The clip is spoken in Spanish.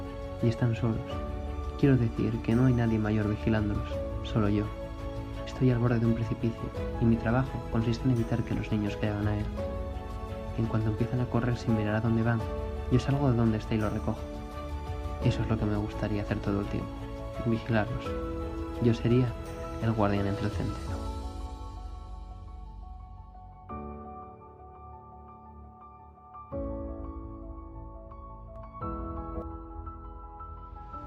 y están solos. Quiero decir que no hay nadie mayor vigilándolos, solo yo. Estoy al borde de un precipicio, y mi trabajo consiste en evitar que los niños caigan a él. En cuanto empiezan a correr sin mirar a dónde van, yo salgo de donde esté y lo recojo. Eso es lo que me gustaría hacer todo el tiempo, vigilarlos. Yo sería el guardián entre